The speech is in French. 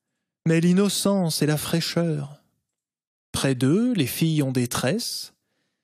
mais l'innocence et la fraîcheur. Près d'eux, les filles ont des tresses